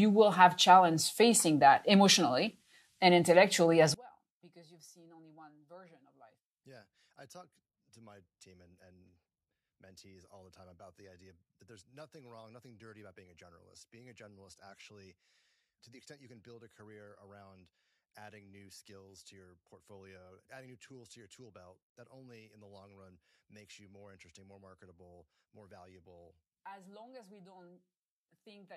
will have challenge facing that emotionally and intellectually as well, because you've seen only one version of life. Yeah. I talk to my team and, and mentees all the time about the idea that there's nothing wrong, nothing dirty about being a generalist. Being a generalist actually to the extent you can build a career around adding new skills to your portfolio, adding new tools to your tool belt, that only in the long run makes you more interesting, more marketable, more valuable. As long as we don't think that